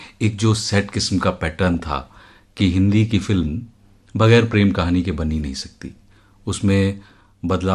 एक जो सेट किस्म का पैटर्न था कि हिंदी की फिल्म बगैर प्रेम कहानी के बनी नहीं सकती उसमें बदलाव